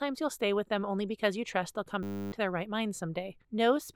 sometimes you'll stay with them only because you trust they'll come into their right mind someday. No